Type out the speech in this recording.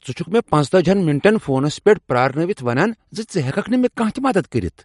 ژٕ چھُکھٕ مےٚ ۴۵ ہن منٹن فونس پٮ۪ٹھ پیٛارنٲوتھ ونان ز ژٕ ہٮ۪ککھ نہٕ مےٚ کانٛہہ تہ مدد کٔرتھ؟